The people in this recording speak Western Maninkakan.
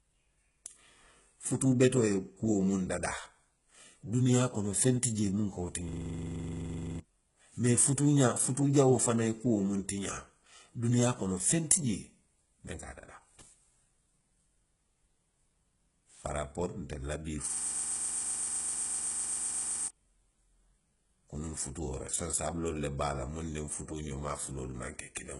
Futuu betoo ye kuo muŋ dadaa, duniyaa kono feŋ ti jee muŋ ka wo tiňaa. Mee futuuxaa. futuu jawoo fanaŋ ye kuo muŋ tiňaa, duniyaa kono, feŋ ti jee muŋ ka a dadaa, parapoori ntelu bii kunuŋ futuo. resiponsaabuloolu le be a la munnu niŋ futuu ňoomaa fuloolu maŋ ke kiliŋo